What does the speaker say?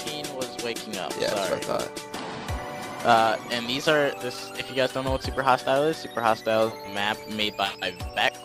14 was waking up, Yeah, sorry. that's what I thought. Uh, and these are, this. if you guys don't know what Super Hostile is, Super Hostile is a map made by Vechs.